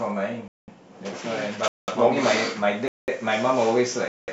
for mine that's why but for me my my dad my mum always like